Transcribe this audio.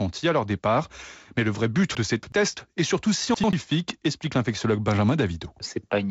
à leur départ. Mais le vrai but de ces tests est surtout scientifique, explique l'infectiologue Benjamin Davido. C'est pas une